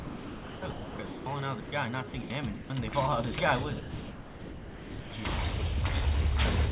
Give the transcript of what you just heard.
falling out of the sky, not taking damage when they fall out of the sky. What is bullshit?